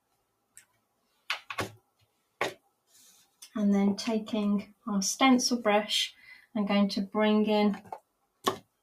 And then taking our stencil brush, I'm going to bring in